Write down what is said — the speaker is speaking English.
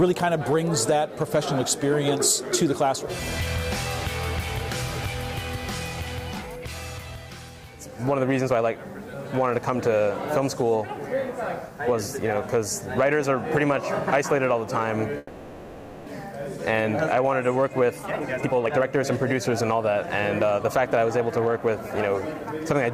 really kind of brings that professional experience to the classroom. One of the reasons why I like wanted to come to film school was, you know, because writers are pretty much isolated all the time, and I wanted to work with people like directors and producers and all that. And uh, the fact that I was able to work with, you know, something I